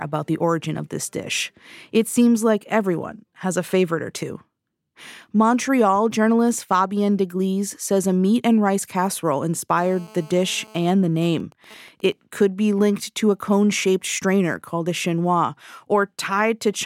about the origin of this dish. It seems like everyone has a favorite or two. Montreal journalist Fabien Deglise says a meat and rice casserole inspired the dish and the name. It could be linked to a cone shaped strainer called a chinois, or tied to